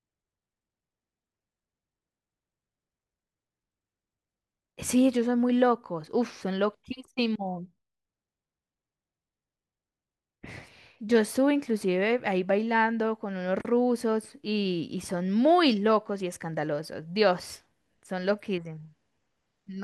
Sí, ellos son muy locos, uf, son loquísimos. Yo estuve inclusive ahí bailando con unos rusos y, y son muy locos y escandalosos. Dios, son loquísimos.